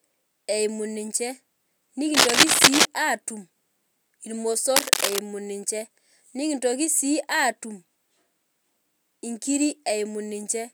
eimu ninche. Nikintoki si atum irmosor eimu ninche. Nikintoki si atum inkiri eimu ninche.